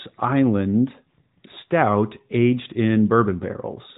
Island stout aged in bourbon barrels.